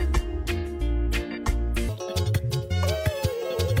Ooh.